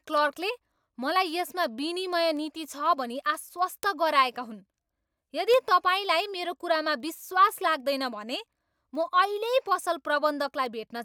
क्लर्कले मलाई यसमा विनिमय नीति छ भनी आश्वस्त गराएका हुन्। यदि तपाईँलाई मेरो कुरामा विश्वास लाग्दैन भने म अहिल्यै पसल प्रबन्धकलाई भेट्न